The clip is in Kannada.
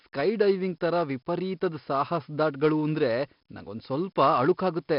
ಸ್ಕೈಡೈವಿಂಗ್ ಥರ ವಿಪರೀತದ್ ಸಾಹಸ್ದಾಟ್ಗಳೂಂದ್ರೆ ನಂಗೊಂದ್ಸ್ವಲ್ಪ ಅಳುಕಾಗತ್ತೆ.